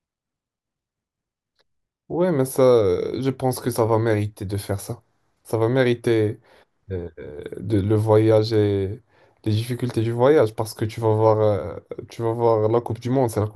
Ouais, mais ça, euh, je pense que ça va mériter de faire ça. Ça va mériter euh, de, le voyage et les difficultés du voyage parce que tu vas voir, euh, tu vas voir la Coupe du Monde. C'est la Coupe